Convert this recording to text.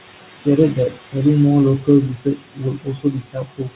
she added that having more local research would also be helpful